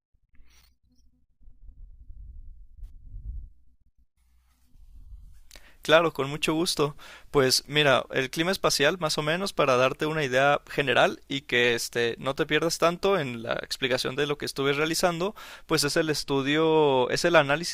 Claro, con mucho gusto. Pues mira, el clima espacial, más o menos, para darte una idea general y que este, no te pierdas tanto en la explicación de lo que estuve realizando, pues es el estudio, es el análisis